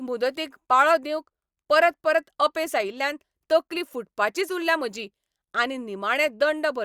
मुदतीक पाळो दिवंक परत परत अपेस आयिल्ल्यान तकली फुटपाचीच उरल्या म्हजी आनी निमाणें दंड